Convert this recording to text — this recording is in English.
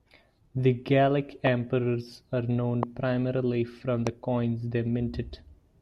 The Gallic Emperors are known primarily from the coins they minted.